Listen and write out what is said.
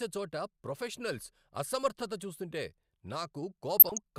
చోట ప్రొఫెషనల్స్ అసమర్థత చూస్తుంటే నాకు కోపం